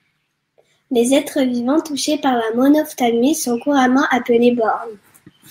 Les êtres vivants touchés par la monophtalmie sont couramment appelés borgnes.